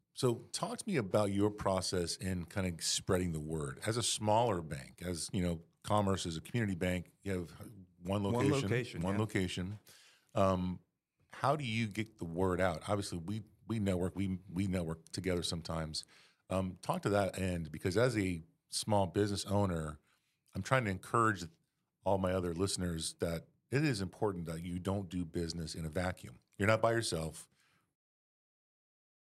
so, talk to me about your process in kind of spreading the word as a smaller bank, as you know, Commerce is a community bank. You have one location, one location, one yeah. location. Um, how do you get the word out? Obviously, we we network we we network together sometimes. Um, talk to that end because as a small business owner, I'm trying to encourage all my other listeners that it is important that you don't do business in a vacuum. You're not by yourself. Branch out. How are you networking?